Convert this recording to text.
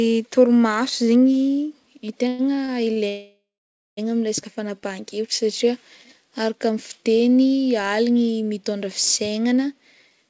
torimaso zegny tegna ilaigna am' resaka fanapahan-kevitra satria araka ny fiteny aligny mitondra fisaignana